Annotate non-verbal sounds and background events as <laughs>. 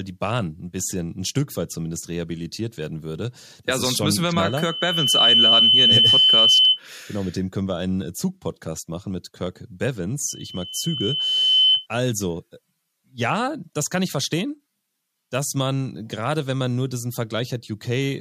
die Bahn ein bisschen, ein Stück weit zumindest rehabilitiert werden würde. Das ja, sonst müssen wir knaller. mal Kirk Bevins einladen hier in den <laughs> Podcast. genau, mit dem können wir einen äh, Zug-Podcast machen mit Kirk Bevins. Ich mag Züge. Also, ja, das kann ich verstehen, dass man, gerade wenn man nur diesen Vergleich hat, UK